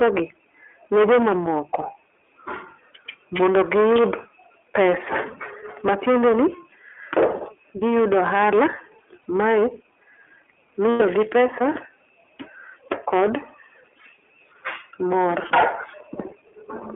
gi ne joma moko mondo giyud pesa. Matiende ni giyudo ohala, mae miyogi pesa kod mor.